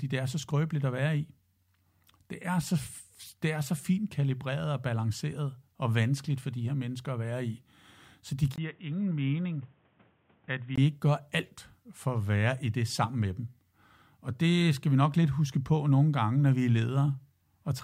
det er så skrøbeligt at være i. Det er så, det er så fint kalibreret og balanceret og vanskeligt for de her mennesker at være i. Så det giver ingen mening, at vi ikke gør alt for at være i det sammen med dem. Og det skal vi nok lidt huske på nogle gange, når vi er ledere, og